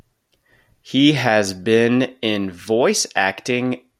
He has been in voice acting